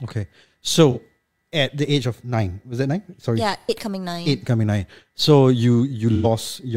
okay so at the age of nine was that nine sorry yeah eight coming nine eight coming nine so you you lost